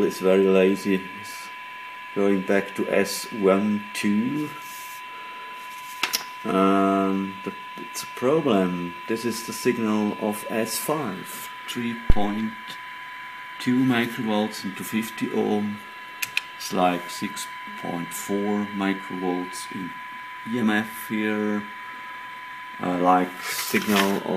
is very lazy it's going back to S12 um, the, it's a problem this is the signal of S5 3.2 microvolts into 50 ohm it's like 6.4 microvolts in EMF here uh, like signal